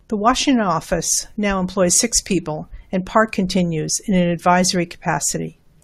The Washington office now employs six people and Park continues in an advisory capacity.